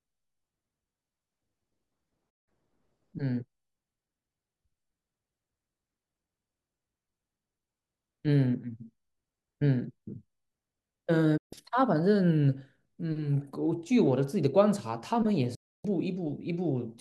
嗯嗯嗯。嗯嗯，他反正，嗯，我据我的自己的观察，他们也是步一步一步，